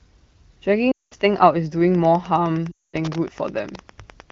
dragging thing out is doing more harm than good for them